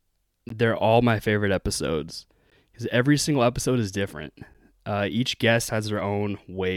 they're all my favorite episodes because every single episode is different. Uh, each guest has their own ways